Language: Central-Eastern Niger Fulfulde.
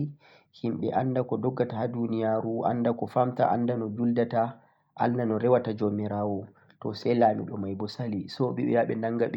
himɓe annda ko doggata ha duuniyaaru, annda ko famta, annda no juldata, annda no rewa ta jawmirawo, to say laamiiɗo may boo sali, say o bi ɓe yaha ɓe nannga